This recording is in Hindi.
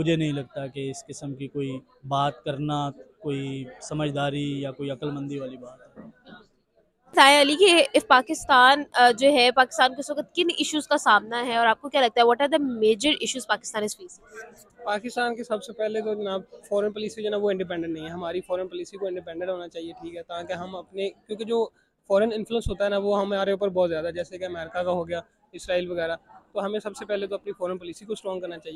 मुझे नहीं लगता कि इस किस्म की कोई बात करना कोई समझदारी या कोई अक्लमंदी वाली बात है बताया अली कि इफ पाकिस्तान जो है पाकिस्तान को इस वक्त किन इश्यूज का सामना है और आपको क्या लगता है what are the major issues Pakistan is face Pakistan के सबसे पहले तो जनाब फॉरेन पॉलिसी जो है ना वो इंडिपेंडेंट नहीं है हमारी फॉरेन पॉलिसी को इंडिपेंडेंट होना चाहिए ठीक है ताकि हम अपने क्योंकि जो फॉरेन इन्फ्लुएंस होता है ना वो हमारे ऊपर बहुत ज़्यादा जैसे कि अमेरिका का हो गया इसराइल वगैरह तो हमें सबसे पहले तो अपनी फॉरन पॉलिसी को स्ट्रॉन्ग करना चाहिए